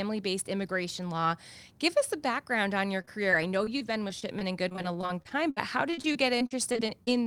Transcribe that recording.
family-based immigration law. Give us a background on your career. I know you've been with Shipman and Goodwin a long time, but how did you get interested in, in